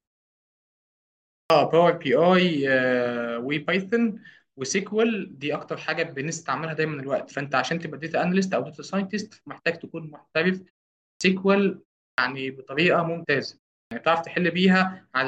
اه باور بي اي وبايثون وسيكوال دي اكتر حاجه بنستعملها دايما الوقت فانت عشان تبقى داتا اناليست او داتا ساينتست محتاج تكون محترف سيكوال يعني بطريقه ممتازه يعني بتعرف تحل بيها على